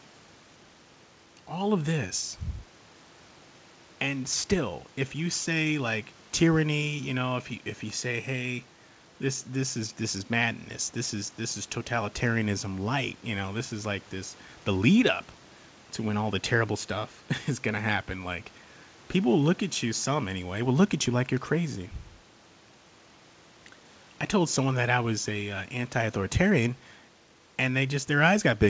all of this, and still, if you say like tyranny, you know, if you if you say, hey, this this is this is madness, this is this is totalitarianism light, you know, this is like this the lead up to when all the terrible stuff is going to happen. Like, people look at you, some anyway, will look at you like you're crazy. I told someone that I was a uh, anti-authoritarian, and they just their eyes got big